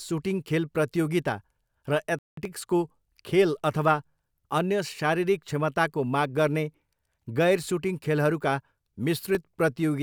shooting खेल प्रतियोगिता र एथ्लेटिक्सको खेल अथवा अन्य शारीरिक क्षमताको माग गर्ने गैर सुटिङ खेलहरूका मिश्रित प्रतियोगिताहरू